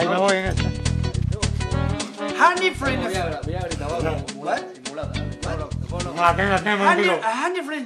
ahí me voy en esta. Honey friend. A abrir, honey friend